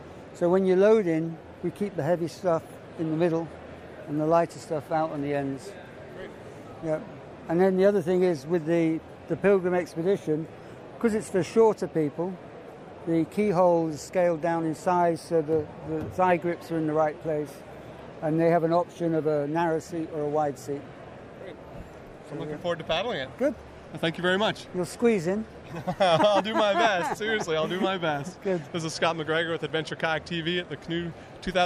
So when you load in, we keep the heavy stuff in the middle and the lighter stuff out on the ends. Yeah. And then the other thing is with the the Pilgrim Expedition, because it's for shorter people, the keyhole is scaled down in size so the, the thigh grips are in the right place and they have an option of a narrow seat or a wide seat. Great. So I'm looking forward to paddling it. Good. Well, thank you very much. You'll squeeze in. I'll do my best. Seriously, I'll do my best. Good. This is Scott MacGregor with Adventure Kayak TV at the Canoe